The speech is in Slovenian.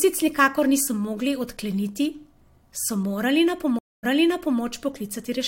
lisic nikakor niso mogli odkleniti, so morali na pomoč poklicati